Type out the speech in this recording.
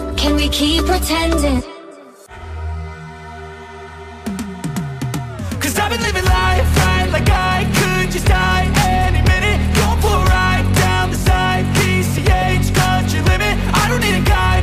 Can we keep pretending I don't need a guy